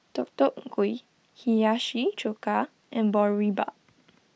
Deodeok Gui Hiyashi Chuka and Boribap